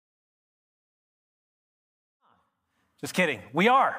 I thought we'd just get it all morning long. Just kidding. We are.